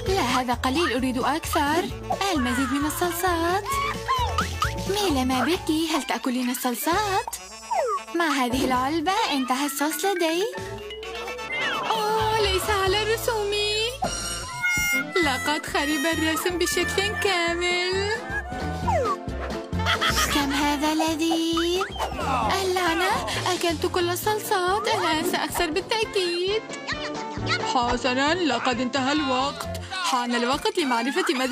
لا هذا قليل أريد أكثر المزيد من الصلصات ميلا ما بك هل تأكلين الصلصات؟ مع هذه العلبة انتهى الصوص لدي أوه ليس على رسومي لقد خرب الرسم بشكل كامل كم هذا لذيذ اللعنة أكلت كل الصلصات الآن سأخسر بالتأكيد حسنا لقد انتهى الوقت حان الوقت لمعرفة ماذا